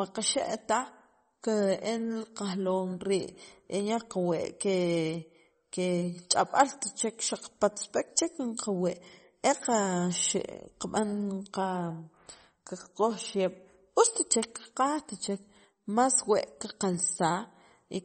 qaxe' taj que el kajloom rii' e nik'yaj qa wee' que que ch'ab'al ti chek xaq' patzpek chek jun qawee' e qa xe kab'an ka ka k'oj xiyeb' us tichek kijaaj ticheek mas wee' kiqalsaaj y